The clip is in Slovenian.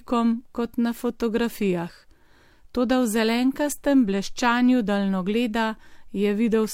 kot na fotografijah, toda v zelenkastem bleščanju daljnogleda je videl